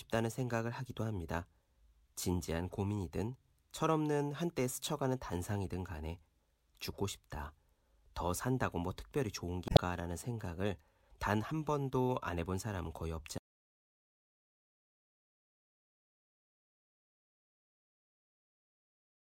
싶다는 생각을 하기도 합니다. 진지한 고민이든 철없는 한때 스쳐가는 단상이든 간에 죽고 싶다. 더 산다고 뭐 특별히 좋은 게 있을까라는 생각을 단 한 번도 안 해본 사람은 거의 없지